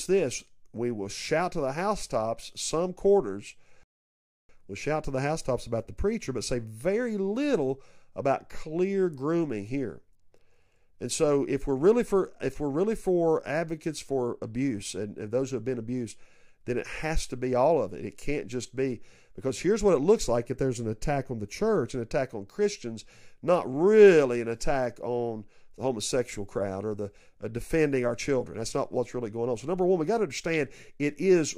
this we will shout to the housetops, some quarters will shout to the housetops about the preacher, but say very little about clear grooming here. And so if we're really for if we're really for advocates for abuse and, and those who have been abused, then it has to be all of it. It can't just be because here's what it looks like if there's an attack on the church, an attack on Christians, not really an attack on the homosexual crowd or the uh, defending our children. That's not what's really going on. So, number one, we got to understand it is